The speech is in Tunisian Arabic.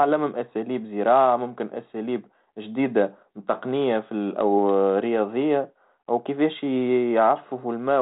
نعلمهم أساليب زراعة ممكن أساليب جديدة بتقنية فال- أو رياضية أو كيفيش يعففوا الماء